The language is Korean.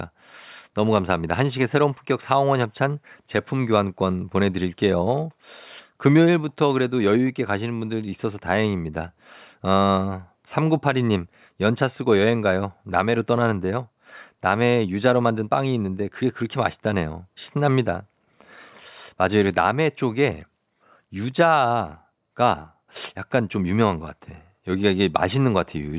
너무 감사합니다. 한식의 새로운 품격 사홍원 협찬 제품 교환권 보내드릴게요. 금요일부터 그래도 여유 있게 가시는 분들 있어서 다행입니다. 어, 3982님 연차 쓰고 여행 가요. 남해로 떠나는데요. 남해 유자로 만든 빵이 있는데 그게 그렇게 맛있다네요. 신납니다. 맞아요. 남해 쪽에 유자가 약간 좀 유명한 것 같아. 여기가 이게 맛있는 것 같아요.